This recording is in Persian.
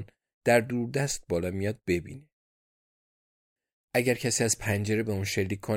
در دوردست بالا میاد ببینه. اگر کسی از پنجره به اون شلیک